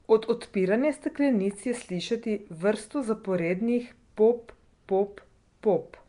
Od odpiranja steklenic je slišati vrsto zaporednih pop, pop, pop.